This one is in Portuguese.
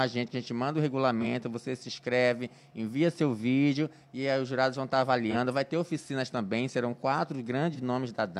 a gente, a gente manda o regulamento, você se inscreve, envia seu vídeo e os jurados vão estar avaliando. Vai ter oficinas também, serão quatro grandes nomes da